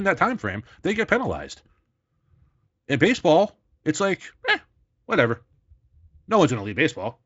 that time frame, they get penalized. In baseball, it's like, eh, whatever. No one's going to leave baseball.